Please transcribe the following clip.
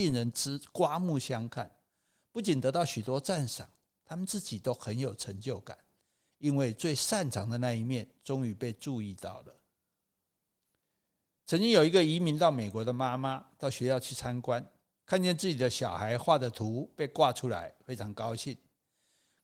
令人之刮目相看。不仅得到许多赞赏，他们自己都很有成就感，因为最擅长的那一面终于被注意到了。曾经有一个移民到美国的妈妈到学校去参观，看见自己的小孩画的图被挂出来，非常高兴。